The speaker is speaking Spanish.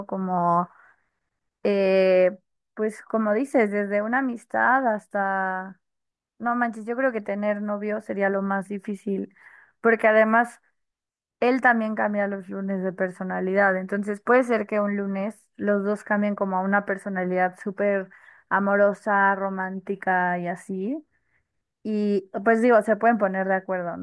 como... Eh, pues como dices, desde una amistad hasta, no manches, yo creo que tener novio sería lo más difícil, porque además él también cambia los lunes de personalidad, entonces puede ser que un lunes los dos cambien como a una personalidad súper amorosa, romántica y así, y pues digo, se pueden poner de acuerdo,